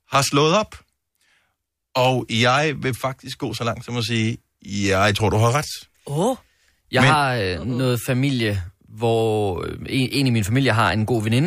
har slået op. Og jeg vil faktisk gå så langt som at sige, ja, jeg tror, du har ret. Åh. Oh. Jeg Men... har øh, noget familie, hvor øh, en, en i min familie har en god veninde,